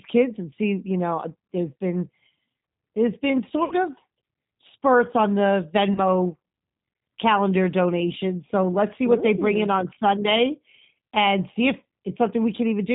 kids and see, you know, there's been there's been sort of spurts on the Venmo calendar donations. So let's see what Ooh. they bring in on Sunday and see if it's something we can even